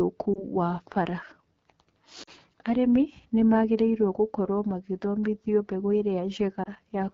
ũthũkũ wa bara. Arĩmi nĩ magĩrĩirwo gũkorwo magĩthomithio mbegũ ĩrĩa njega ya